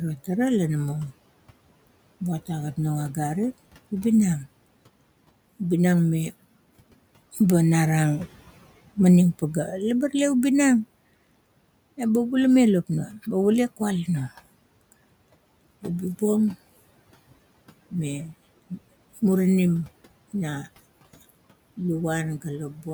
Iro tara la namo but agat nung agarit. Ubi nang, ubi nang me banarang mani pagea. Barale ubi nang, ba vulameng lop nuam, ba vulaiang kualanungi ubi bong me murinim na luguan ga lop